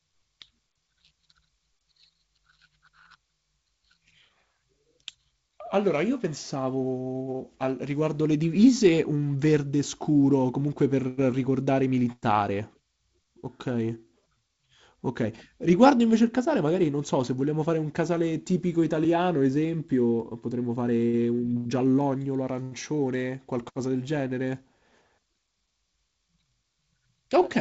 Allora, io pensavo al- riguardo le divise un verde scuro, comunque per ricordare militare. Ok, ok. Riguardo invece il casale, magari non so, se vogliamo fare un casale tipico italiano, esempio, potremmo fare un giallognolo arancione, qualcosa del genere. Ok,